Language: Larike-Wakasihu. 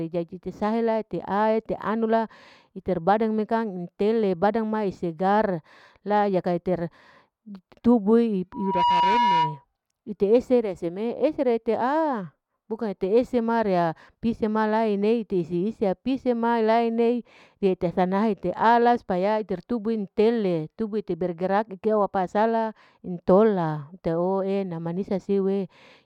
jadi tesa helai, te anu la, iter badan nikang intele badan nikang segar, la yaka ter tubuh'i ida sarene, ite ese iriya seme, esere te'a bukang ete ese ma riya pise lai neite, ise-ise na pise ma lai nei hete asanahe ete ala supa ala iter tubu intele tubu ite bergerak akeo apa sala intola, ete oo e'ena, manisa siu'e